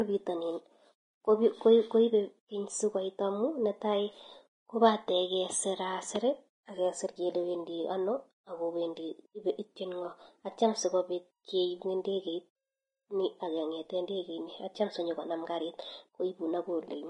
bitanin koibe bik sikoib netai kobatei kesir Asir agere Kole Wendi ano akoityin ngo asikobit keib indegeit mi agenge kongeten indekeit niton sinyo konam garit